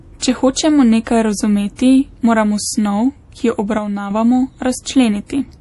Če hočemo nekaj razumeti, moramo snov, ki jo obravnavamo, razčleniti.